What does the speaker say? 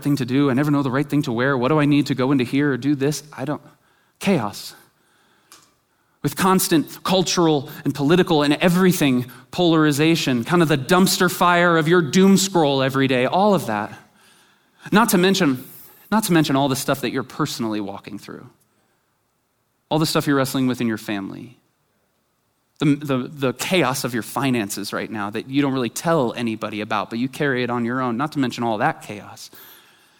thing to do. I never know the right thing to wear. What do I need to go into here or do this? I don't. Chaos. With constant cultural and political and everything polarization, kind of the dumpster fire of your doom scroll every day, all of that. Not to mention, not to mention all the stuff that you're personally walking through, all the stuff you're wrestling with in your family, the, the, the chaos of your finances right now that you don't really tell anybody about, but you carry it on your own, not to mention all that chaos.